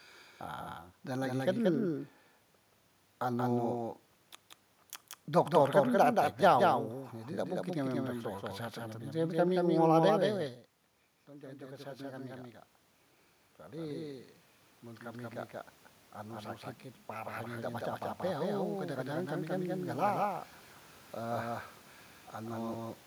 ha dan lagi kan anu doktor kan dak atek jaoh jadi dak mungkin kami mrekso kesehatan kami, jadi kami ngolah dewek ntok jago kesehatan kami kak, kecuali men kami kak anu saket parah nian dak pacak ape- ape ao kadang- kadang kami kan galak eh anu